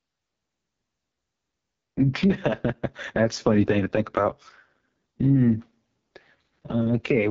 That's a funny thing to think about. Mm, okay,